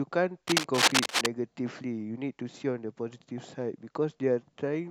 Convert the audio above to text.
you can't think of it negatively you need to see on the positive side because they are trying